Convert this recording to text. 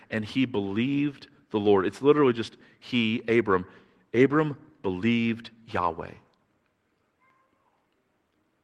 and he believed the lord it's literally just he abram abram believed yahweh